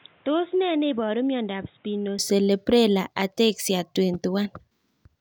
Tos nee neiparu miondop Spinocerebellar ataxia 21?